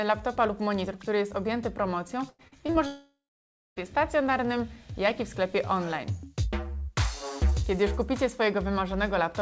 laptopa lub monitor, który jest objęty promocją i możecie stacjonarnym, jak i w sklepie online. Kiedy już kupicie swojego wymarzonego laptopa